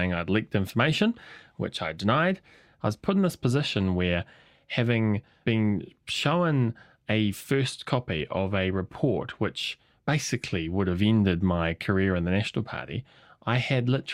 I'd leaked information, which I denied. I was put in this position where, having been shown a first copy of a report which basically would have ended my career in the National Party, I had literally